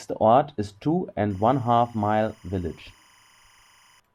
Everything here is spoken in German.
Ort ist Two and One-Half Mile Village.